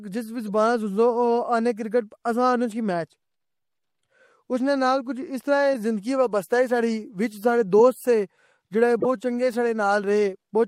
جِس وی زبان او آخنے کرکٹ اساں آخنے اُسکی میچ، اُسنے نال کُچھ اِس طرح اے زندگی وابستہ اے ساڈی، وِچ ساڈے دوست سے، جیڑے بہت چنگے ساڈے نال رہے بہت